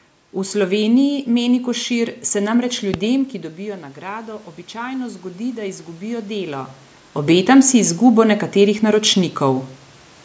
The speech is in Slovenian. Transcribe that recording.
V Sloveniji, meni Košir, se namreč ljudem, ki dobijo nagrado, običajno zgodi, da izgubijo delo: "Obetam si izgubo nekaterih naročnikov.